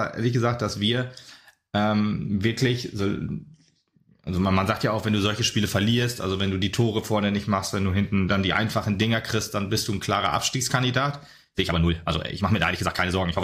aber ehrlich gesagt, dass wir ähm, wirklich, so, also man, man, sagt ja auch, wenn du solche Spiele verlierst, also wenn du die Tore vorne nicht machst, wenn du hinten dann die einfachen Dinger kriegst, dann bist du ein klarer Abstiegskandidat. Sehe ich aber null. Also äh, ich mache mir da ehrlich gesagt keine Sorgen. Ich hoffe,